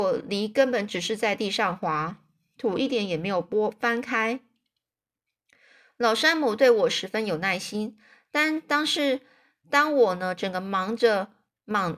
果犁根本只是在地上滑，土一点也没有拨翻开。老山姆对我十分有耐心，但当是当我呢整个忙着满